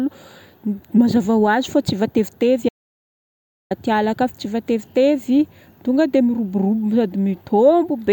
mazava ho azy fa tsy voatevitevy Atiala koafa tsy voatevitevy, tonga dia miroborobo sady mitombo be